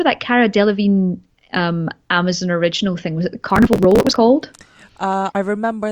that Cara Delevingne um, Amazon original thing? Was it the Carnival Row it was called? Uh, I remember